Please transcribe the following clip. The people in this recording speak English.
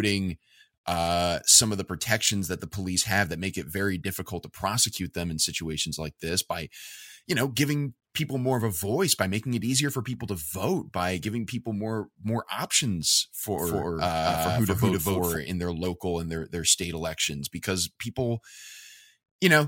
eroding uh, some of the protections that the police have that make it very difficult to prosecute them in situations like this by, you know, giving people more of a voice by making it easier for people to vote by giving people more more options for uh for who to vote for in their local and their their state elections because people you know